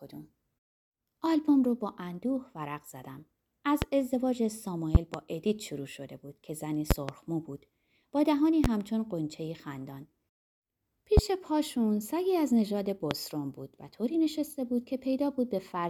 کدوم آلبوم رو با اندوه ورق زدم. از ازدواج ساموئل با ادیت شروع شده بود که زنی سرخمو بود با دهانی همچون قنچهی خندان پیش پاشون سگی از نژاد بسرون بود و طوری نشسته بود که پیدا بود به